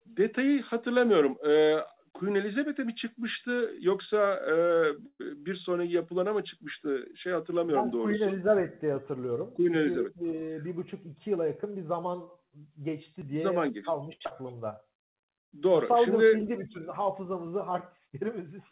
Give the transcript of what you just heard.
Detayı hatırlamıyorum. Ee, Queen Elizabeth'e mi çıkmıştı yoksa e, bir sonraki yapılana mı çıkmıştı? Şey hatırlamıyorum ben doğrusu. Queen Elizabeth diye hatırlıyorum. Queen Çünkü, Elizabeth. E, bir buçuk iki yıla yakın bir zaman geçti diye zaman geçti. kalmış aklımda. Doğru. Salgın Şimdi... sildi bütün hafızamızı, hard disklerimizi